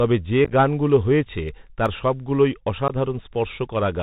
তবে যে গান গুলো হয়েছে তার সব গুলোই অসধারন স্পর্শ করা